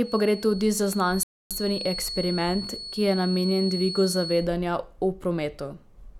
pa gre tudi za znanstveni eksperiment, ki je namenjen dvigu zavedanja v prometu.